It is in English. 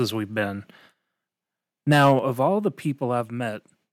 we've been. Now, of all the people I've met